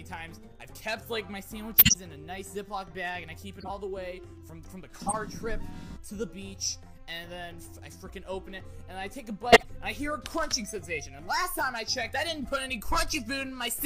times I've kept like my sandwiches in a nice Ziploc bag and I keep it all the way from, from the car trip to the beach and then I freaking open it and I take a bite and I hear a crunching sensation. And last time I checked, I didn't put any crunchy food in my